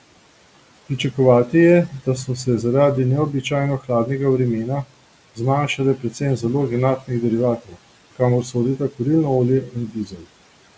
Pričakovati je, da so se zaradi neobičajno hladnega vremena zmanjšale predvsem zaloge naftnih derivatov, kamor sodita kurilno olje in dizel.